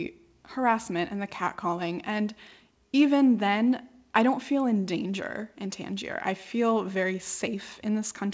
harassment and the catcalling. And even then, I don't feel in danger in Tangier. I feel very safe in this